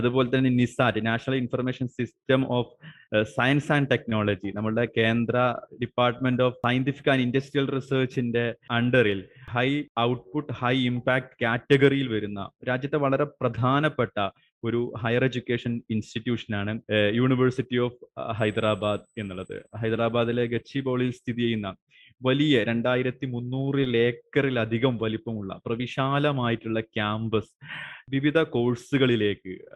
അതുപോലെ തന്നെ നിസാറ്റ് national information system of science and technology നമ്മുടെ കേന്ദ്ര department of scientific and industrial റിസർച്ചിന്റെ അണ്ടറിൽ ഹൈ ഔട്ട്പുട്ട് ഹൈ ഇമ്പാക്ട് കാറ്റഗറിയിൽ വരുന്ന രാജ്യത്തെ വളരെ പ്രധാനപ്പെട്ട ഒരു ഹയർ എഡ്യൂക്കേഷൻ ഇൻസ്റ്റിറ്റ്യൂഷനാണ് യൂണിവേഴ്സിറ്റി ഓഫ് ഹൈദരാബാദ് എന്നുള്ളത് ഹൈദരാബാദിലെ ഗച്ചിബോളിൽ സ്ഥിതി ചെയ്യുന്ന വലിയ രണ്ടായിരത്തി മുന്നൂറിൽ ഏക്കറിലധികം വലിപ്പമുള്ള പ്രവിശാലമായിട്ടുള്ള ക്യാമ്പസ് വിവിധ കോഴ്സുകളിലേക്ക്